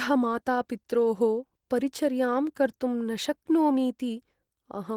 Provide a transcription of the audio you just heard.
वृद्धमातापित्रोः परिचर्यां कर्तुं न शक्नोमीति अहम्